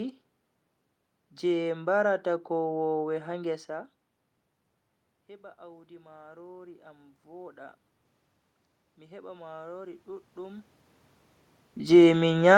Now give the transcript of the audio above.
je mbarata kowowe ha ngesa heba audi marori am voda mi heba marori duddum je mi